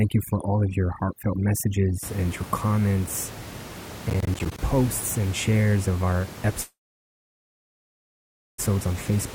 Thank you for all of your heartfelt messages and your comments and your posts and shares of our episodes on Facebook